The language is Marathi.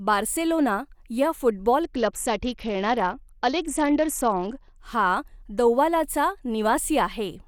बार्सेलोना ह्या फुटबॉल क्लबसाठी खेळणारा अलेक्झांडर सॉंग हा दौआलाचा निवासी आहे.